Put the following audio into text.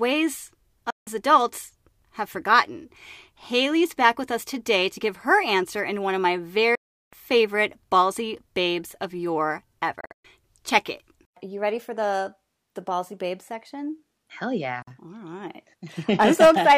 ways as adults have forgotten. Haley's back with us today to give her answer in one of my very favorite ballsy babes of yore ever. Check it. Are you ready for the the ballsy babe section? Hell yeah. All right. I'm so excited